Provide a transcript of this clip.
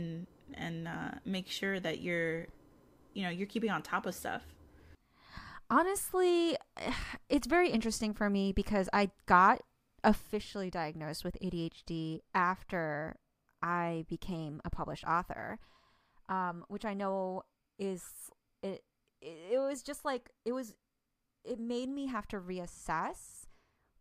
and and uh, make sure that you're you know you're keeping on top of stuff honestly it's very interesting for me because i got officially diagnosed with adhd after i became a published author um, which i know is it it was just like it was it made me have to reassess